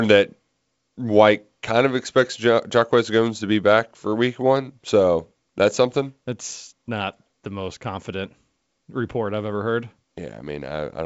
that White kind of expects jo- Jacquez Jones to be back for week one. So that's something. That's not the most confident report I've ever heard. Yeah, I mean, I, I don't